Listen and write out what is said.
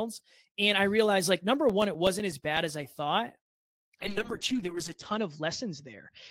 and I realized like number one, it wasn't as bad as I thought, and number two, there was a ton of lessons there.